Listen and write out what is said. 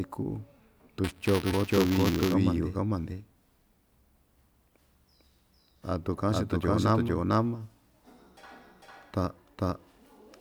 tii ku'u tuxtyoko tuviu ka'an maa‑ndi a tuu ka'an‑chi tutyoko namá ta